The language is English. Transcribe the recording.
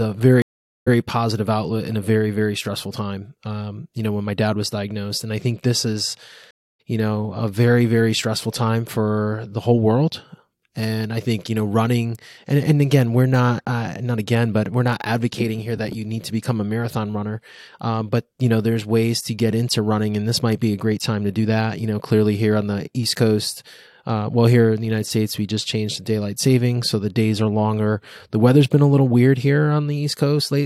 a very positive outlet in a very very stressful time. Um, you know, when my dad was diagnosed and I think this is you know, a very very stressful time for the whole world. And I think you know running, and, and again, we're not uh, not again, but we're not advocating here that you need to become a marathon runner. Um, but you know, there's ways to get into running, and this might be a great time to do that. You know, clearly here on the East Coast, uh, well, here in the United States, we just changed the daylight saving, so the days are longer. The weather's been a little weird here on the East Coast